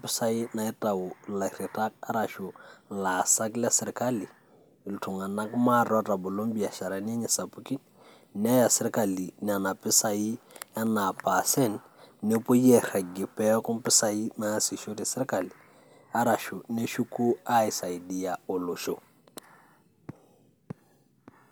mpisaii naitau ill'airitak arashu laasak le sirkali ltunganak maa taa otobolo mbiasharani enye sapuki neya sirkali mpesaii anaa percent nepoi airagie peaku mpisaii naasishore sirkali arashu neshuku aisaidia oloshoo.